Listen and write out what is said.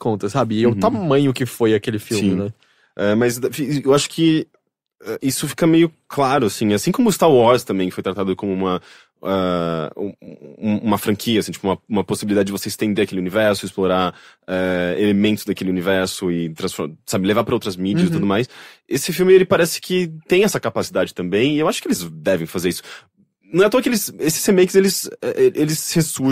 contas, sabe? E é uhum. o tamanho que foi aquele filme, Sim. né? É, mas eu acho que eh, isso fica meio claro, assim. Assim como Star Wars também foi tratado como uma, uh, uma franquia, assim, tipo uma, uma possibilidade de você estender aquele universo, explorar uh, elementos daquele universo e sabe, levar para outras mídias uhum. e tudo mais. Esse filme, ele parece que tem essa capacidade também, e eu acho que eles devem fazer isso não é à toa que eles, esses remakes eles, eh, eh, eles ressurgem